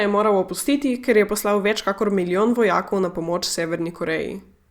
je moral opustiti, ker je poslal več kakor milijon vojakov na pomoč Severni Koreji.